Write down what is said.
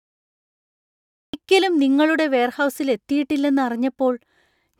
ഒരിക്കലും നിങ്ങളുടെ വെയർഹൗസിൽ എത്തിയിട്ടില്ലെന്ന് അറിഞ്ഞപ്പോൾ